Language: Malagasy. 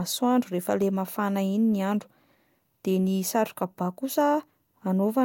masoandro rehefa le mafana iny ny andro, de ny satroka ba kosa anaovana